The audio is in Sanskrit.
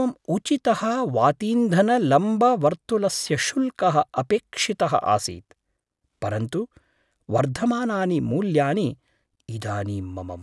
उचितः वातीन्धनलम्बवर्तुलस्य शुल्कः अपेक्षितः आसीत् परन्तु वर्धमानानि मूल्यानि इदानीं मम